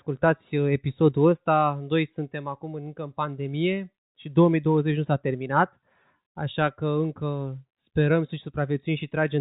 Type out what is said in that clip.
ascultați uh, episodul ăsta. Noi suntem acum încă în pandemie și 2020 nu s-a terminat, așa că încă sperăm să-și supraviețuim și tragem